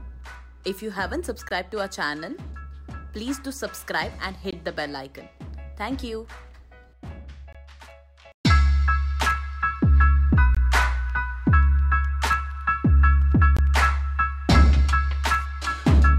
If you haven't subscribed to our channel, Please do subscribe and hit the bell icon. Thank you.